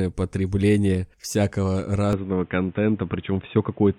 потребление всякого разного контента, причем все какое-то